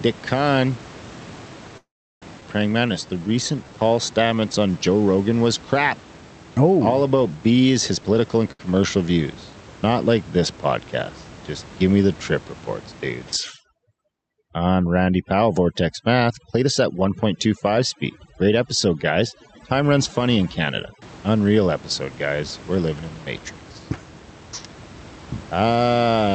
Dick Kahn Praying Manus. The recent Paul Stamets on Joe Rogan was crap. Oh. All about bees, his political and commercial views. Not like this podcast. Just give me the trip reports, dudes. On Randy Powell, Vortex Math, play this at 1.25 speed. Great episode, guys. Time runs funny in Canada. Unreal episode, guys. We're living in the Matrix. Ah,